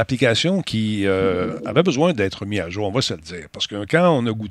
l'application qui euh, avait besoin d'être mise à jour, on va se le dire. Parce que quand on a goûté